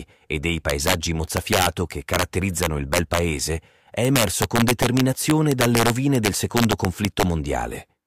e dei paesaggi mozzafiato che caratterizzano il bel paese è emerso con determinazione dalle rovine del secondo conflitto mondiale.